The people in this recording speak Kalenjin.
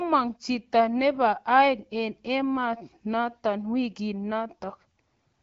komang chito nebo aeng eng emaanotok wikiinitok